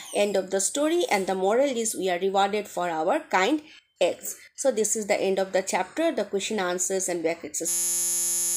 end of the story and the moral is we are rewarded for our kind X. So this is the end of the chapter. The question answers and back exercises in